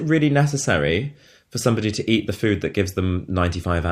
really necessary? for somebody to eat the food that gives them 95 out